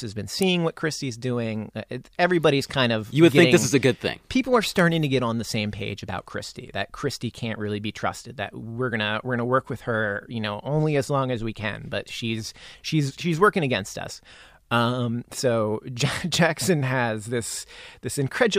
has been seeing what Christie's doing. Uh, it, everybody's kind of. You would getting, think this is a good thing. People are starting to get on the same page about Christie. That Christie can't really be trusted. That we're gonna we're gonna work with her. You know, only as long as we can. But she's she's she's working against us. Um, so J- Jackson has this this incredulous